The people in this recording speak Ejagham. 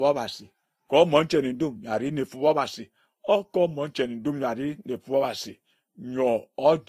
Obasi, ko monche-ne ndum yor ari na efup Obasi. Okork monche ne-ndum yor ari na efup Obasi, yor ojor